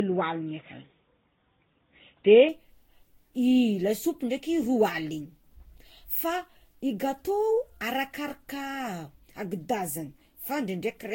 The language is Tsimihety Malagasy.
telo aligny, de i lasopy ndraiky roa aligny, fa i gateau arakaraka angedazana fa ndraindraiky